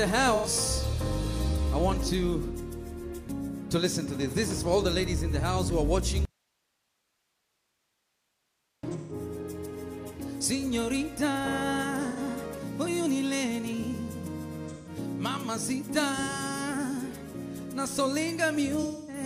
house, I want to to listen to this. This is for all the ladies in the house who are watching. Señorita, voy unileni, mamacita. Solinga Music